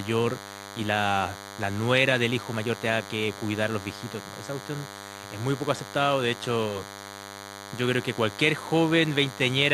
mayor y la, la nuera del hijo mayor tenga que cuidar a los viejitos. No, esa cuestión es muy poco aceptado. De hecho, yo creo que cualquier joven veinteñera